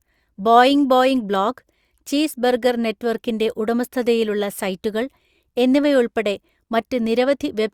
Boeing Boing blog, Cheezburger നെറ്റ്‌വർക്കിന്‍റെ ഉടമസ്ഥതയിലുള്ള സൈറ്റുകൾ എന്നിവയുൾപ്പെടെ മറ്റ് നിരവധി